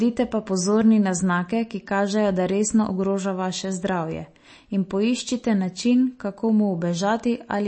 bodite pa pozorni na znake, ki kažejo, da resno ogroža vaše zdravje, in poiščite način, kako mu ubežati ali